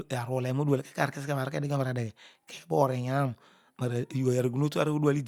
eleed olo aruuiema odual keseghe nesr obho kedeyhe na redegbe kebor iyaro roare ighun otu aro odual